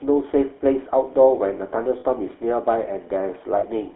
no safe place outdoor when a thunderstorm is nearby and there is lightning